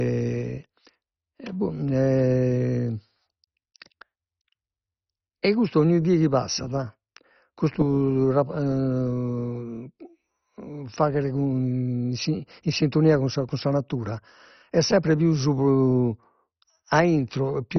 e boh e custu ogni die chi passat/Users/anto/Desktop/Archivio Notebook portatile anto vecchio/Registrazioni definitive/Int. 2 Bruno (29. 87)/02 Split txt/src- 02- I106 2. Txt custu faghere in sintonia cun sa cun sa natura est sempre pius a intro pius